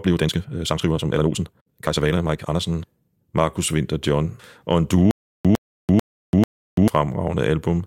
opleve danske øh, sangskrivere som Allan Olsen, Kaiser Vala, Mike Andersen, Markus Winter John og en duo, fremragende album,